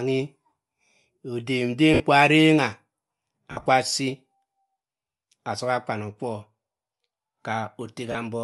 odedem kwarangha a kwa si azoha kwanokwo kp otte hambuck